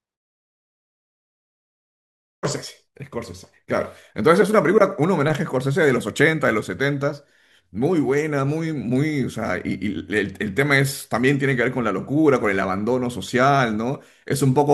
Scorsese, Scorsese, claro. Entonces es una película, un homenaje a Scorsese de los 80, de los 70, muy buena, muy, muy, o sea, y, y el, el tema es, también tiene que ver con la locura, con el abandono social, ¿no? Es un